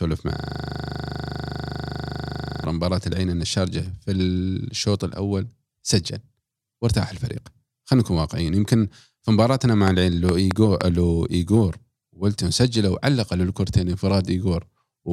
اسولف مع ومباراه العين ان الشارجه في الشوط الاول سجل وارتاح الفريق خلينا نكون واقعيين يمكن في مباراتنا مع العين لو ايجور لو ايجور ولتون سجلوا وعلق للكرتين انفراد ايجور